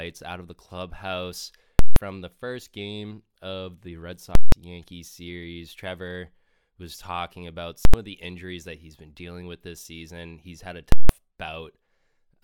bites out of the clubhouse from the first game of the Red Sox Yankees series, Trevor was talking about some of the injuries that he's been dealing with this season. He's had a tough bout,